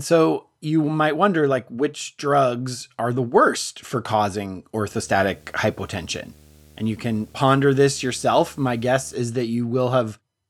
so you might wonder like which drugs are the worst for causing orthostatic hypotension. And you can ponder this yourself. My guess is that you will have